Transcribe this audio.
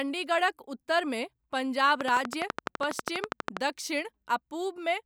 चण्डीगढ़क उत्तरमे, पञ्जाब राज्य, पश्चिम, दक्षिण आ पूबमे